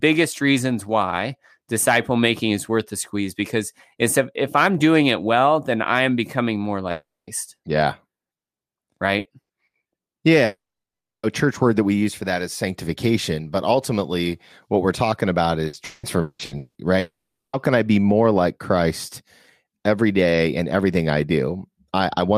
biggest reasons why disciple making is worth the squeeze because it's if, if I'm doing it well, then I am becoming more like Christ. Yeah. Right. Yeah, church word that we use for that is sanctification, but ultimately what we're talking about is transformation, right? can I be more like Christ every day and everything I do? I, I once